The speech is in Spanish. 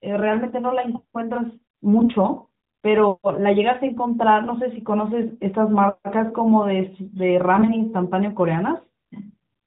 eh, realmente no la encuentras mucho, pero la llegas a encontrar, no sé si conoces estas marcas como de, s- de ramen instantáneo coreanas.